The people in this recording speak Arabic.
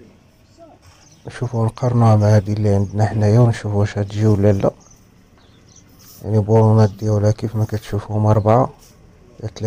نشوفو نقارنوها مع هادي اللي عندنا حنايا ونشوفوا واش هتجي ولا لا يعني بورونات ديالها كيف ما كتشوفو هما ربعة